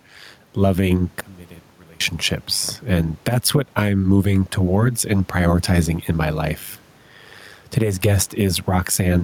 loving, committed relationships. And that's what I'm moving towards and prioritizing in my life. Today's guest is Roxan